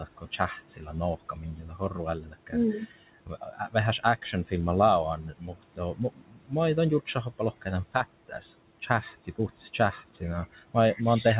tahko chattsilla nohka, minkä ta horru älle takia. Mm. Vähäs action filma laoan, mutta no, mä ei tämän jurtsa hoppa tämän fättäs. Chatsi, puhtis chatsina. Mä oon tehdä